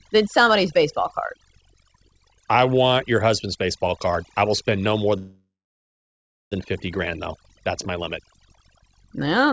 than somebody's baseball card. I want your husband's baseball card. I will spend no more than 50 grand though. That's my limit. Yeah,